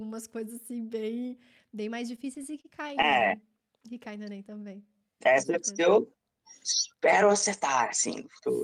umas coisas assim bem, bem mais difíceis e que caem, é. né? Que caem no Enem também. É, eu, espero acertar, assim, no futuro.